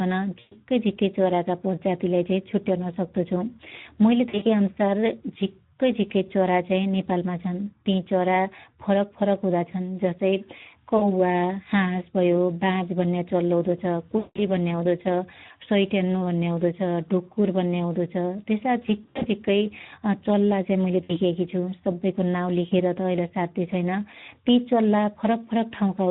झीक्कै झिक्कै चराका प्रजातीलाई चाहि छुट्याउन सक्तो छु । मुईले धेक्या अनुसार झिक्कै झीक्कै चराचाहि नेपालमा छन् । ती चरा फरक फरक हुदाछन जसै कौवा, हास भयो, बाज भन्या चल्लो हुदो छ कोइली भन्या हुदो छ सैट्यान्नो भन्या हुदो छ, ढक्कुर भन्या हुदो छ त्यसा झिक्कै झीक्कै चल्ला चाइ मुइले धेक्याकी छु । सब्बैको नाउ लेखेर त अइल साध्य छैन । ति च्ल्ला फरक फरक ठाँउका